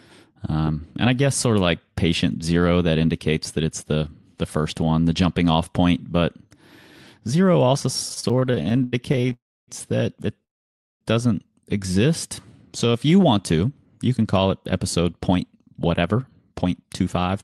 Um, and I guess sort of like patient zero, that indicates that it's the, the first one, the jumping off point. But zero also sort of indicates that it doesn't exist. So if you want to, you can call it episode point whatever 0.25,